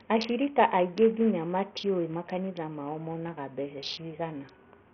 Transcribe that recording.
Acirika aingĩ nginya matiũĩ makanitha mao monaga mbeca cigana